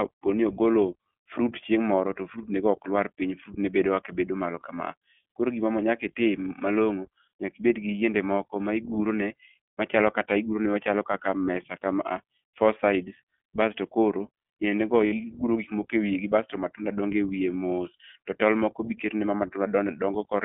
poni ogolo fruit chieng' moro to fruit nego ok lwar piny, fruit nego bedo kaka bedo malo kama. Koro gima nyaka itim malong'o nyaka ibed gi yiende moko ma iguro ne iguro machalom kata kaka mesa kama a four sides bas to koro yiendego iguro gik moko ewigi kasto matunda dongo ewiye mos to tol moko be iketo ma matunda dongo